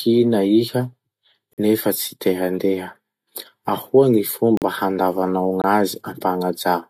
hihina iha nefa tsy handeha. Ahoa gny fomba handavanao gn'azy ampagnaja?